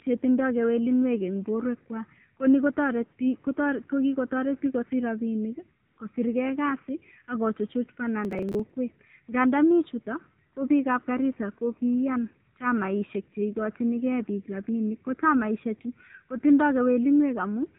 chetindoi kewelinwek eng' borwekwak ko ni ko kikotoreti biik kosich rapinik kosirkei kasi akochuchuch bananda eng' kokwet nga ndami chuto ko biikab garisa ko kiiyan chamaishek cheikochinigei biik rapinik ko chamaishechu kotindoi kewelinwek amu